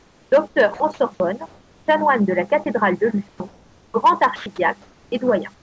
Docteur en Sorbonne, Chanoine de la cathédrale de Luçon, grand archidiacre et doyen.